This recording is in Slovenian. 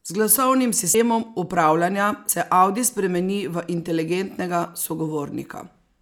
Z glasovnim sistemom upravljanja se audi spremeni v inteligentnega sogovornika.